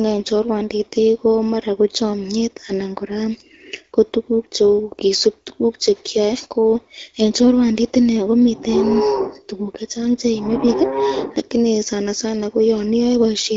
eng chorwanditi, ko chamyet anan koraa ko tukuk cheu kisub tukuk chekyae ,eng chorwandit inee komiten tukuk chechang cheimebik, lakini ko yan iyoe boisyeti